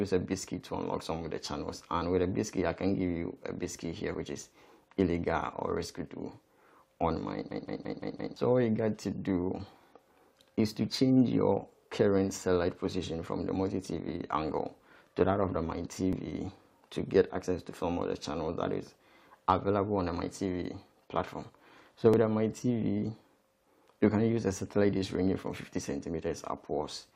a BISS key to unlock some of the channels and with a BISS key i can give you a BISS key here which is illegal or residue on my so all you got to do is to change your current satellite position from the multi tv angle to that of the my tv to get access to some of the channels that is available on the my tv platform so with the my tv you can use a satellite dish ranging from 50 centimeters upwards.